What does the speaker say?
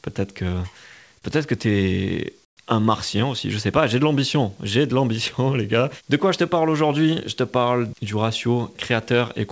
peut-être que peut-être que t'es un martien aussi, je sais pas, j'ai de l'ambition, j'ai de l'ambition les gars. De quoi je te parle aujourd'hui Je te parle du ratio créateur et